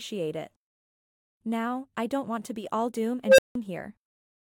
appreciate it. Now, I don't want to be all doom here.